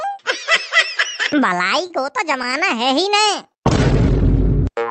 मारूं भलाई को तो जमाना है ही नहीं